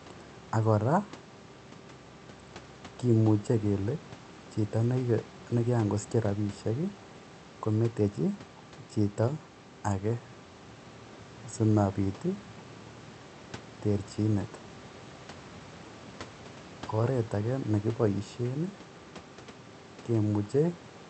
ak kora kimuche kelee chito nekiran kosiche rabishek kometechi chito akee asimabit terchinet, oreet akee nekiboishen kimuche